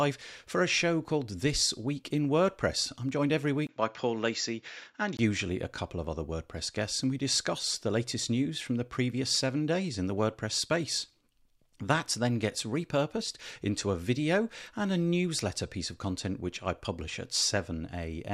live for a show called This Week in WordPress. I'm joined every week by Paul Lacey and usually a couple of other WordPress guests, and we discuss the latest news from the previous seven days in the WordPress space. That then gets repurposed into a video and a newsletter piece of content which I publish at 7 a.m.